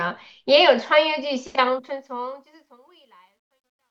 的，也有穿越剧乡村，从就是从未来穿越到